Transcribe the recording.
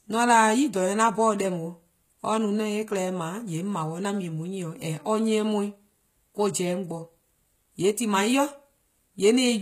se-eh